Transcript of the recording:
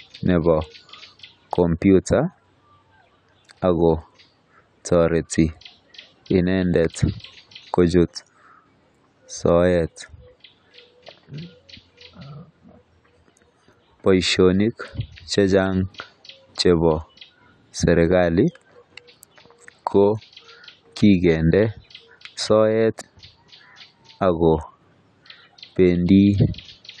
nebo komputer ako toreti inendet kochut soet. Boishonik chechang chebo sirkali ki kikinde soet ako pendii